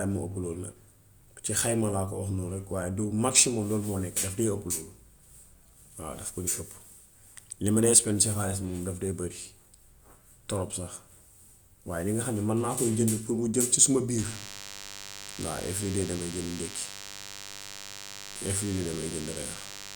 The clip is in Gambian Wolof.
mu ëpp loolu nag. Ci xayma laa ko wax noonu rekk waaye du maximom loolu moo nekk rekk. Daf dee ëpp loolu. Waaw daf koy ëpp. Li ma dee expend ci xaalis moom daf dee bëri, torop sax. Waaye li nga xam ne maa koy génne pour mu jëm ci suma biir waaw efiry day dama dee jënd ndekki. Efiry day damay jënd reer